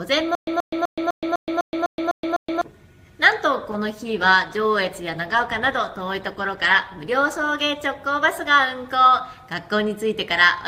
午前もなんとこの日は上越や長岡など遠いところから無料送迎直行バスが運行学校に着いてから